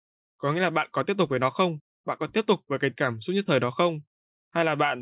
có nghĩa là bạn có tiếp tục với nó không bạn có tiếp tục với cái cảm xúc nhất thời đó không hay là bạn